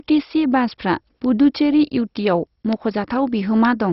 PRTC बासफ्रा पुडुचेरी इउटिआव मख'जाथाव बिहोमा दं।